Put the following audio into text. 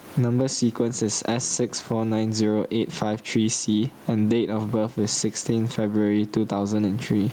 Number Sequence is S six four nine zero eight five three C and date of birth is sixteen February two thousand and three